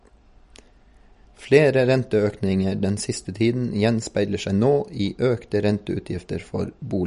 Flere renteøkninger den siste tiden gjenspeiler seg nå i økte renteutgifter for